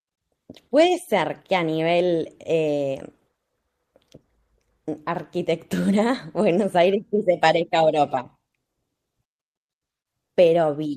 Puede ser que a nivel eh, arquitectura Buenos Aires sí se parezca a Europa, pero